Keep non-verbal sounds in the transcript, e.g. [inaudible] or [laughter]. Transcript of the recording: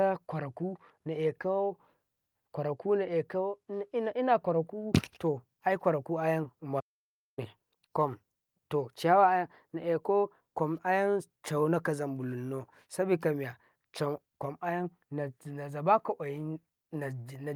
ƙwaraku na eka ƙwaraku to aiƙwa [noise] raku ayan maƙwam nane ƙwarta ai yawa ayan na eko ƙwan ayan cauna kazumbulunau sabiko miya cauƙwam ayan naza baka